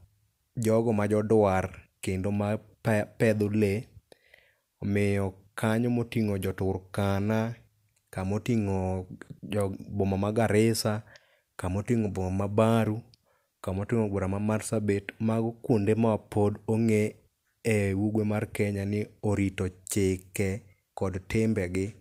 jogo ma jodwar kendo mapedho lee omiyo kanyo moting'o jo Turkana kamoting'o boma ma Garissa kamoting'o boma ma Baru kamoting'o boma ma Marsabit mago kuonde ma pod ong'e e ugwe mar Kenya ni orito chike kod timbegi